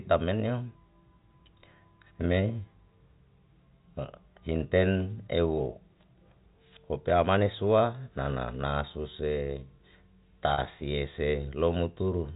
tam meniio, me inten ehu opea mane sua nana nasu se ta sie se lou muturu,